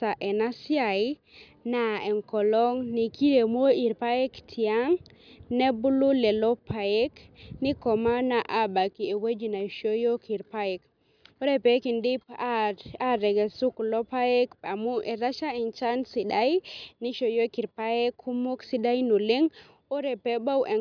enasiai na enkolong nikiremo irpaek tiang nebulu lolo paek, nikomaa abaki ewoji naisho yiok irpaek, ore pekindip atekesu kulo paek amu etasha enchan sidai nisho yiok irpaek kumok sidain oleng ore peebau